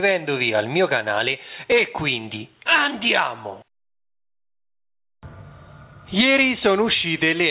iscrivendovi al mio canale e quindi andiamo! Ieri sono uscite le